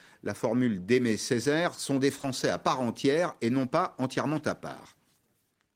la formule d'Aimé Césaire, sont des Français à part entière et non pas entièrement à part